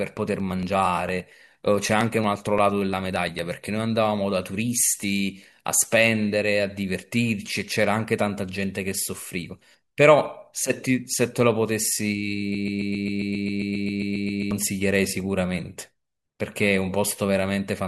per poter mangiare. Eh, C'è anche un altro lato della medaglia, perché noi andavamo da turisti a spendere, a divertirci, e c'era anche tanta gente che soffriva. Però se, ti- se te lo potessi consiglierei sicuramente, perché è un posto veramente